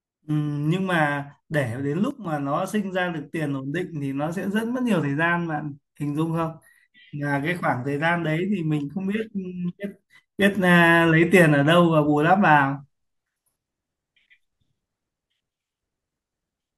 Ừm, nhưng mà để đến lúc mà nó sinh ra được tiền ổn định thì nó sẽ rất mất nhiều thời gian bạn hình dung không là cái khoảng thời gian đấy thì mình không biết biết biết à, lấy tiền ở đâu và bù đắp vào